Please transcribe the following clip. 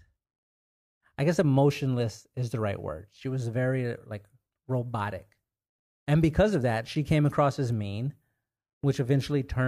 I guess emotionless is the right word. She was very like robotic. And because of that, she came across as mean, which eventually turned